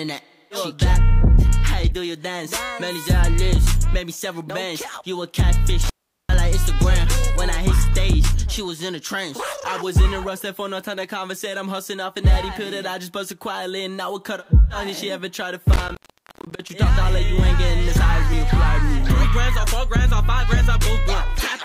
in that. She back. How you do your dance? dance. Manage our lips, made me several no bands. You a catfish, like Instagram. When I hit stage, she was in a trance. I was in a rush, that for no time to conversate. I'm hustling off an addy pill that I just busted quietly, and I would cut up. If she ever try to find you top dollar you ain't getting this high as me. Fly me. Three grams or four grams or five grams, I both want. Tap